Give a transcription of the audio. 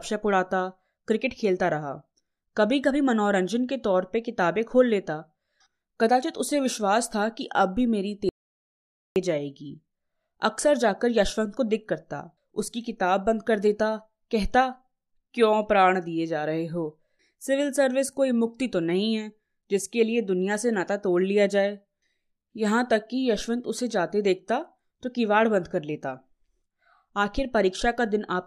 गपशप उड़ाता क्रिकेट खेलता रहा कभी कभी मनोरंजन के तौर पे किताबें खोल लेता कदाचित उसे विश्वास था कि अब भी मेरी ले जाएगी अक्सर जाकर यशवंत को दिख करता उसकी किताब बंद कर देता कहता क्यों प्राण दिए जा रहे हो सिविल सर्विस कोई मुक्ति तो नहीं है जिसके लिए दुनिया से नाता तोड़ लिया जाए यहाँ तक कि यशवंत उसे जाते देखता तो किवाड़ बंद कर लेता आखिर परीक्षा का दिन आ